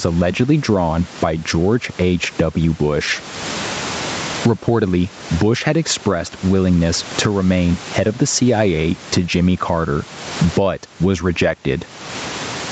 allegedly drawn by George H.W. Bush. Reportedly, Bush had expressed willingness to remain head of the CIA to Jimmy Carter, but was rejected.